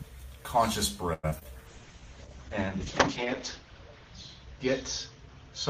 conscious breath. And if you can't get